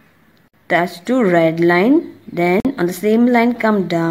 touch to red line then on the same line come